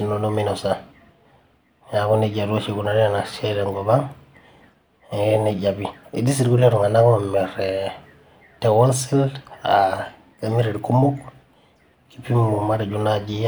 linonok minosa etii si irkuelie tunganak omir te wholesale kemir enaa